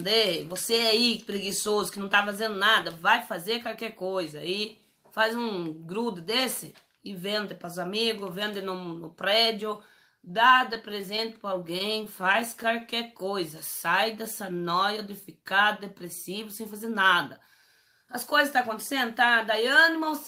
vender, você aí, preguiçoso, que não tá fazendo nada, vai fazer qualquer coisa. aí. faz um grudo desse e vende para os amigos, vende no, no prédio, dá de presente para alguém, faz qualquer coisa, sai dessa noia de ficar depressivo sem fazer nada. As coisas estão tá acontecendo, tá? Daí anima você.